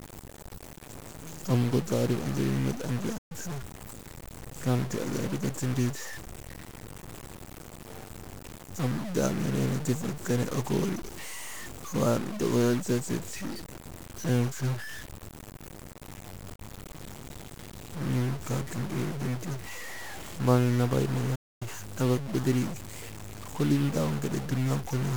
Amgu taariŋ anduynu met andriyandi tara, kaŋ ti adaarika tindriite, am jaa neneenu jufak tene okoori, wan deyel sesesti, «Hesitation» maŋ nambay moyandi, maŋ bedirii kolii nindaa waŋ kelee dumnan kon̰aa